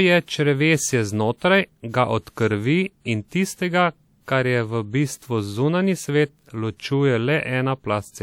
je črevesje znotraj, ga od krvi in tistega, kar je v bistvu zunanji svet, ločuje le ena plast